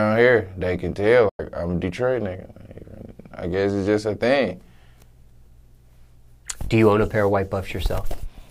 down here, they can tell. Like I'm a Detroit nigga. I guess it's just a thing. Do you own a pair of white buffs yourself?